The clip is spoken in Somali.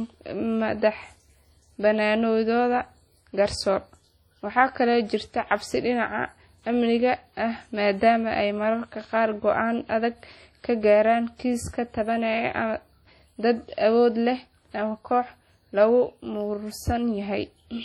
madaxbannaanidooda garsoor. Waxaa kaloo jirta cabsi dhinaca amniga ah maadaama ay mararka qaar go’aamo adag ka gaaraan kiisaska taabanaya dad awood leh ama kooxo lagu muransan yahay.